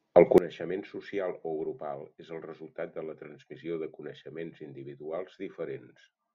El coneixement social o grupal és el resultat de la transmissió de coneixements individuals diferents.